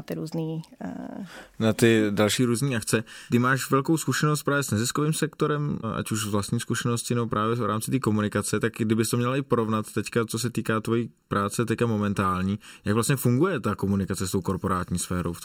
ty různé... E, na ty další různé akce. Ty máš velkou zkušenost právě s neziskovým sektorem, ať už vlastní zkušenosti, no právě v rámci té komunikace, tak kdyby to měla i porovnat teďka, co se týká tvojí práce teďka momentální, jak vlastně funguje ta komunikace s tou korporátní sférou v